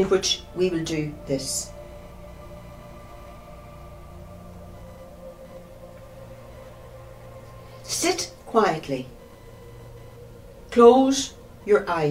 which we will do this. Sit quietly. Close your